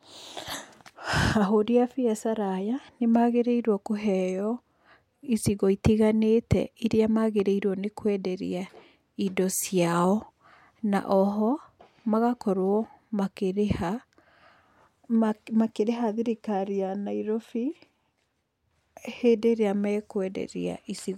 Ahũri a biacara aya, nĩ magĩrĩirwo kũheyo icigo itiganĩte iria magĩrĩirwo nĩ kwenderia indo ciao na oho magakorwo makĩrĩha, makĩriha thirikari ya Nairobi, hĩndĩ ĩrĩa mekwenderia